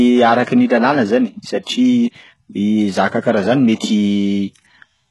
araky ny lalàna zany satria i zaka karazany mety